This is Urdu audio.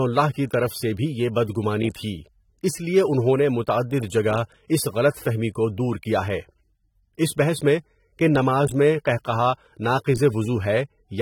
اللہ کی طرف سے بھی یہ بدگمانی تھی اس لیے انہوں نے متعدد جگہ اس غلط فہمی کودور کیا ہے، اس بحث میں کہ نماز میں قہقہ ناقضِ وضو ہے